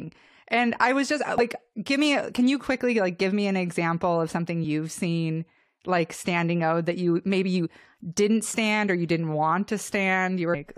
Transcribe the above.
And I was just uh, like, give me, a, can you quickly like give me an example of something you've seen like standing O that you maybe you didn't stand or you didn't want to stand? You were like,